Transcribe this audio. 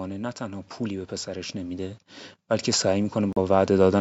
نه تنها پولی به پسرش نمیده بلکه سعی میکنه با وعده دادن